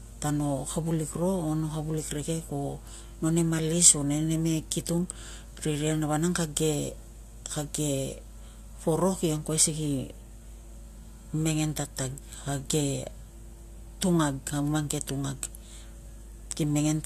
ta no kavulik ro o, no kavulik rikek o, no nem alis o no nem neikitung riria vanang kag ke poro ki angkuai si mengen tatag. Kag ke tungag, kag mang ke tungag ki mengen